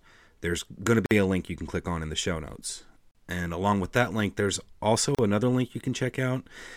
There's going to be a link you can click on in the show notes. And along with that link, there's also another link you can check out